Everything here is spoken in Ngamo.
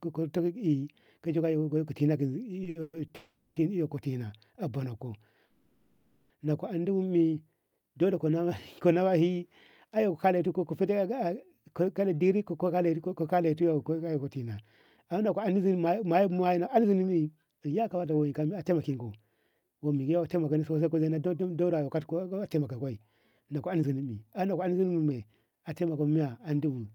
koto hi katin a bano ko me ka andebo me dole konai na ko andi bu me dole konamai ayya kolati koko ka ande yamata kam wai a taimake ko na ka na maye na ka an zunubu a taimaka ko ye na ande zunubi me a taimaka meye andibo